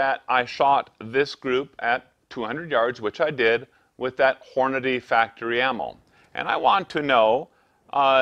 that I shot this group at 200 yards, which I did, with that Hornady factory ammo. And I want to know, uh,